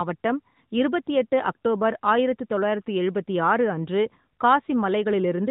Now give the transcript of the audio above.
மாவட்டம் இருபத்தெட்டு அக்டோபர் ஆயிரத்து தொள்ளாயிரத்தி எழுபத்தி ஆறு அன்று காசி மலைகளிலிருந்து